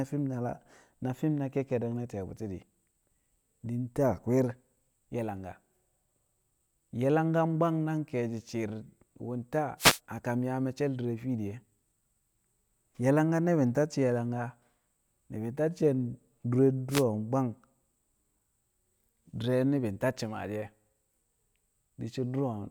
fi̱m na la, na fi̱m na ke̱kke̱de̱k le̱ ti̱yẹ bu̱ti̱ di̱, di̱ nta a kwi̱i̱r ye̱ langka, yẹ langka mbwang nang ke̱e̱shi̱ shi̱i̱r wu̱ nta a kam yaa me̱cce̱l di̱re̱ fiidi e. Ye̱ langka ni̱bi̱ ntacci̱ ye̱ langka ni̱bi̱ ntacci̱ a ndure dṵro̱ mbwang di̱rẹ ni̱bi̱ ntacci̱ maashi̱ e̱, di̱shi̱ dṵro̱